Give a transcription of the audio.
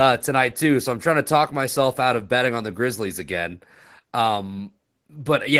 uh, tonight, too. So I'm trying to talk myself out of betting on the Grizzlies again. Um, but yeah,